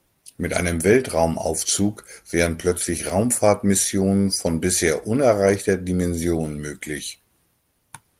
Mit einem Weltraumaufzug wären plötzlich Raumfahrtmissionen von bisher unerreichter Dimension möglich.